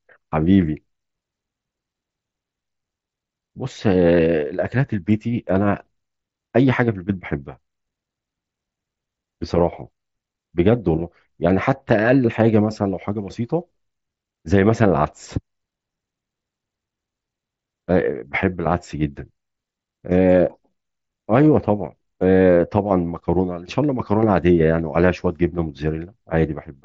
حبيبي بص آه، الاكلات البيتي انا اي حاجه في البيت بحبها بصراحه بجد والله يعني حتى اقل حاجه مثلا لو حاجه بسيطه زي مثلا العدس آه، بحب العدس جدا آه، ايوه طبعا آه طبعا مكرونه ان شاء الله مكرونه عاديه يعني وعليها شويه جبنه موتزاريلا عادي بحبها